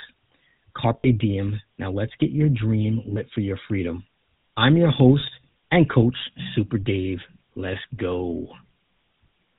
Carpe diem. Now let's get your dream lit for your freedom. I'm your host and coach, Super Dave. Let's go.